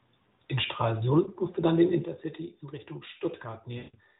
In Stralsund musst du dann den Intercity in Richtung Stuttgart nehmen,